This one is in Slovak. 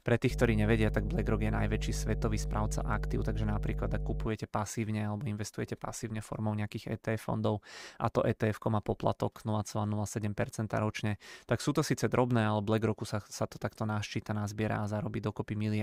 Pre tých, ktorí nevedia, tak BlackRock je najväčší svetový správca aktív, takže napríklad ak kupujete pasívne alebo investujete pasívne formou nejakých ETF fondov a to ETF má poplatok 0,07% ročne, tak sú to síce drobné, ale BlackRocku sa, sa to takto náščíta, nazbiera a zarobí dokopy miliardy,